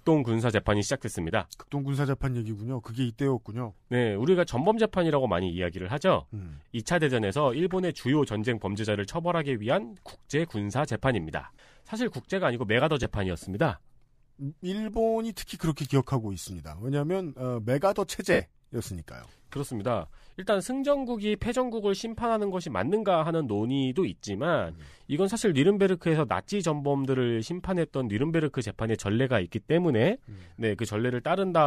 극동 군사 재판이 시작됐습니다. 극동 군사 재판 얘기군요. 그게 이때였군요. 네, 우리가 전범 재판이라고 많이 이야기를 하죠. 음. 2차 대전에서 일본의 주요 전쟁 범죄자를 처벌하기 위한 국제 군사 재판입니다. 사실 국제가 아니고 메가더 재판이었습니다. 일본이 특히 그렇게 기억하고 있습니다. 왜냐하면 어, 메가더 체제 였으니까요. 그렇습니다. 일단 승전국이 패전국을 심판하는 것이 맞는가 하는 논의도 있지만 음. 이건 사실 뉘른베르크에서 나치 전범들을 심판했던 뉘른베르크 재판의 전례가 있기 때문에 음. 네, 그 전례를 따른다고